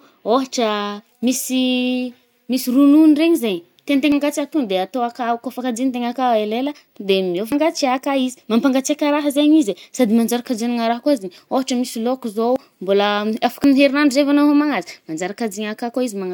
ôhatra misy ,misy ronono regny zaigny, tiàntegna hangatsià to de atao akào. Kô fô kajiàn-tegna akào elela a to de miôva mangatsiàka izy. Mampangatsiàka rahaha zaigny izy e, sady manjary kajiànigna raha koà zaigny. Ôhatra misy lôko zao oh, mbôla aminy afaka amy herinandro zay vô agnao hômagna azy, manjary kajîgna akà koà izy.